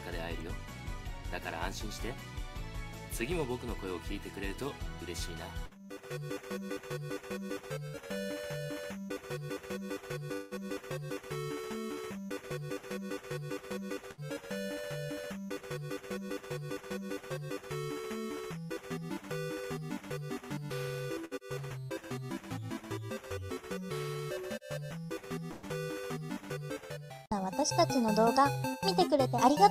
中で会えるよだから安心して次も僕の声を聞いてくれると嬉しいな「私たちの動画見てくれてありが